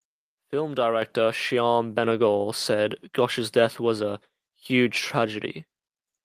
Film director Shyam Benegal said, Ghosh's death was a "huge tragedy".